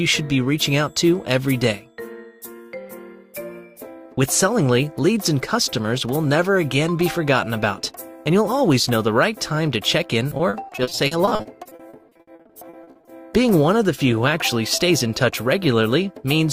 you should be reaching out to every day. With Sellingly, leads and customers will never again be forgotten about, and you'll always know the right time to check in or just say hello. Being one of the few who actually stays in touch regularly means